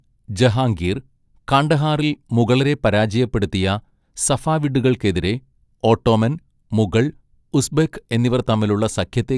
ജഹാംഗീർ, കാണ്ഡഹാറിൽ മുഗളരെ പരാജയപ്പെടുത്തിയ സഫാവിഡുകൾക്കെതിരെ ഓട്ടോമൻ, മുഗൾ, ഉസ്ബെക്ക് എന്നിവർ തമ്മിലുള്ള സഖ്യത്തെക്കുറിച്ച്